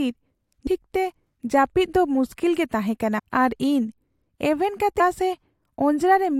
ᱴᱷᱤᱠᱛᱮ ᱡᱟᱹᱯᱤᱫᱽ ᱫᱚ ᱢᱩᱥᱠᱤᱞ ᱜᱮ ᱛᱟᱦᱮᱸ ᱠᱟᱱᱟ ᱟᱨ ᱤᱧ ᱮᱵᱷᱮᱱ ᱠᱟᱛᱮ ᱥᱮ ᱚᱸᱡᱽᱨᱟ ᱨᱮ